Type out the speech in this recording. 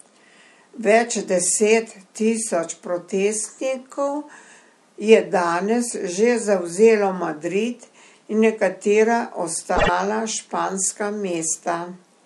Več deset tisoč protestnikov je danes že zavzelo Madrid in nekatera ostala španska mesta.